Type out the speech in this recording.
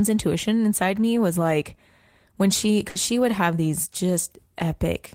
intuition inside me was like when she because she would have these just epic